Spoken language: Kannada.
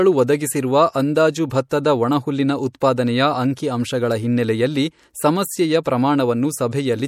ಒದಗಿಸಿರುವ ಅಂದಾಜು ಭತ್ತದ ಒಣಹುಲ್ಲಿನ ಉತ್ಪಾದನೆಯ ಅಂಕಿಅಂಶಗಳ ಹಿನ್ನೆಲೆಯಲ್ಲಿ ಸಮಸ್ಯೆಯ ಪ್ರಮಾಣವನ್ನು ಸಭೆಯಲ್ಲಿ